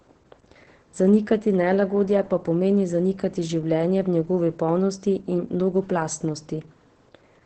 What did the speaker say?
Zanikati nelagodje pa pomeni zanikati življenje v njegovi polnosti in mnogoplastnosti.